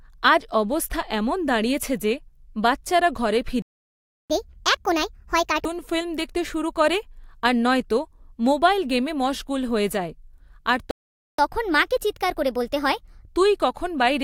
আজ অবস্থা এমন দাঁড়িয়েছে যে বাচ্চারা ঘরে ফিরেই এক কোণে হয় কার্টুন ফিল্ম দেখতে শুরু করে আর নয়তো মোবাইল গেমে মশগুল হয়ে যায় আর তখন মাকে চিৎকার করে বলতে হয়, তুই কখন বাইরে